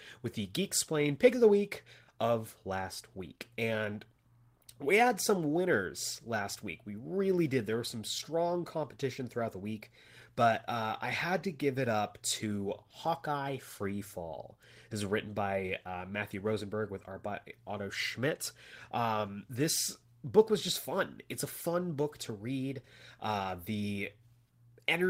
with the Geeksplain Pick of the Week of last week. And we had some winners last week. We really did. There was some strong competition throughout the week, but uh, I had to give it up to Hawkeye Free Fall. This is written by uh, Matthew Rosenberg with art by Otto Schmidt. Um, this book was just fun. It's a fun book to read. Uh, the